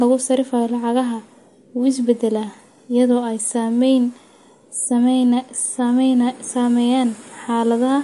lagu sarifayo lacagaha wuu is beddelaa iyadoo ay saameeyaan xaaladaha